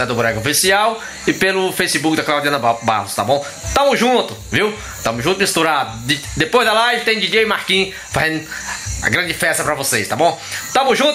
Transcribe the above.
do Brega Oficial e pelo Facebook da Claudiana Barros, tá bom? Tamo junto, viu? Tamo junto, misturado. De depois da live tem DJ Marquinhos fazendo a grande festa pra vocês, tá bom? Tamo junto